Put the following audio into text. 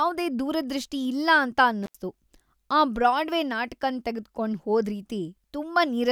ಯಾವ್ದೇ ದೂರದೃಷ್ಟಿ ಇಲ್ಲ ಅಂತ ಅನ್ನುಸ್ತು. ಆ ಬ್ರಾಡ್ವೇ ನಾಟಕನ್ ತೆಗ್ದುಕೊಂಡ್ ಹೋದ್ ರೀತಿ ತುಂಬಾ